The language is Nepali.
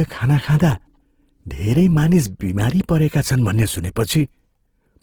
खाना खाँदा धेरै मानिस बिमारी परेका छन् भन्ने सुनेपछि